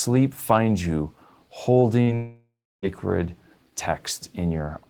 sleep find you holding sacred text in your